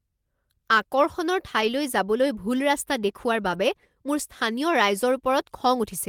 আকৰ্ষণৰ ঠাইলৈ যাবলৈ ভুল ৰাস্তা দেখুওৱাৰ বাবে মোৰ স্থানীয় ৰাইজৰ ওপৰত খং উঠিছিল।